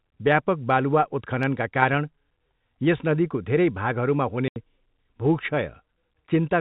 व्यापक बालुवा उत्खननका कारण यस नदीको धेरै भागहरूमा हुने भूक्षय चिन्ताको